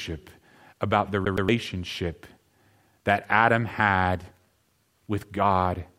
about the relationship that Adam had with God